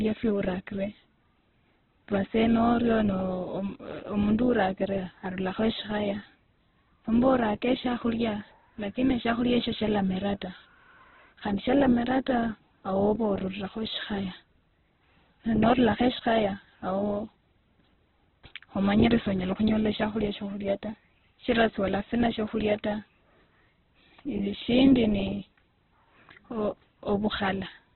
fyorakire basena orio noo omundu urakire arulakho eshikhaya nomba orake shiakhulia lakini shiakhulia eshio shalamera ta khandi shalamera ta awo oba orulirekho shikhaya na norulakho eshikhaya awo omanyire shonyala khunyola shiakhulia shiokhulia ta sichira salafina shiokhulia ta, ishiindi nii oo- obukhala.